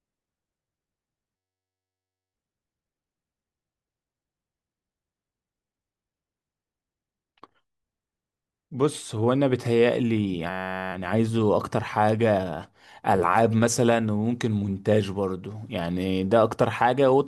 بص هو انا بتهيألي يعني عايزه اكتر حاجه العاب مثلا وممكن مونتاج برضو يعني ده اكتر حاجه